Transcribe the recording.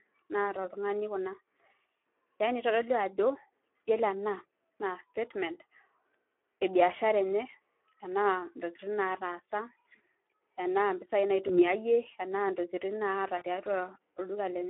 naata oltung'ani kuna. yani itodolu ajo yiolo ena naa statement e biashara enye enaa intokiting, enaa nataasa, enaa impisai naitumiayie, enaa intokiting naata tiatwa olduka lenye.